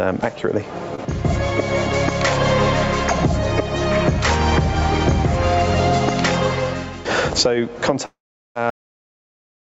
um, accurately. So contact our